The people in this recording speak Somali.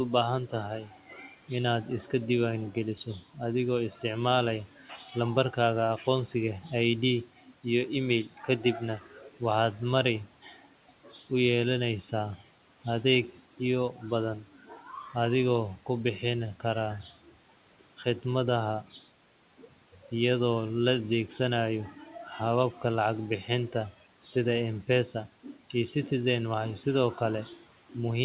u bahantahay in aad iska diwan galiso athigo isticmalaya numberkaga aqonsiga ah ee ID iyo email ka, waxaa awaal marin uyelaneysa atheg athigo kubixini karaa qidmadhada, adhigo adhegsanaya hababka lacag bixinta, sitha mpesa e citizen waxaa sithokale muhiim